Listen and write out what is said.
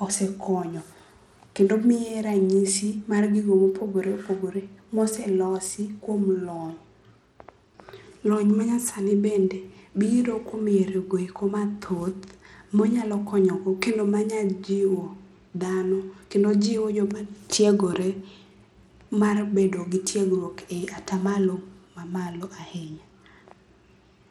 osekonyo, kendo miye ranyisi mar gigo mopogore opogore moselosi kuom lony. Lony manyasani bende biro kuom yoregoeko mathoth monyalo konyogo kendo manyalo jiwo dhano kendo jiwo joma tiegore mar bedo gi tiegruok e atamalo mamalo ahinya.